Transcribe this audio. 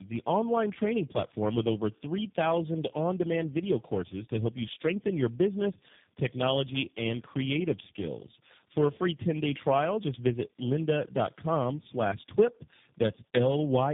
the online training platform with over 3,000 on demand video courses to help you strengthen your business, technology, and creative skills. For a free 10 day trial, just visit lynda.com slash TWIP. That's L Y